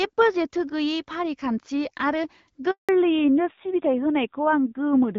जेबो जेथो गैयै फारिखान्थि आरो गोरलैयैनो सिबिथाइ होनायखौ आं गोमोदोंमोन!